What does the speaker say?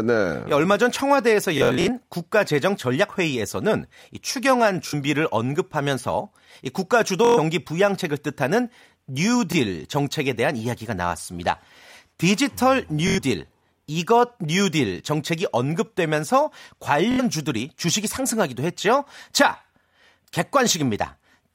네. 예, 얼마 전 청와대에서 열린 국가재정전략회의에서는 추경안 준비를 언급하면서 국가주도 경기 부양책을 뜻하는 뉴딜 정책에 대한 이야기가 나왔습니다. 디지털 뉴딜, 이것 뉴딜 정책이 언급되면서 관련 주들이 주식이 상승하기도 했죠. 자, 객관식입니다.